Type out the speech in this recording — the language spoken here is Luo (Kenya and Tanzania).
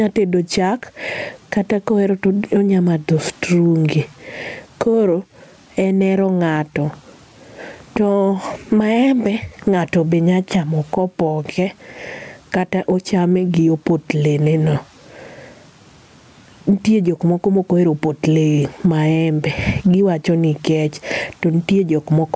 tedo chak kata ka ohero to onya madho strungi. Koro en hero ng'ato. To maembe ng'ato be nya chamo ko opoke kata ochame gi opotle ne no. Nitie jok moko ma ok ohero opotle maembe gi wacho ni kech to nitie jok moko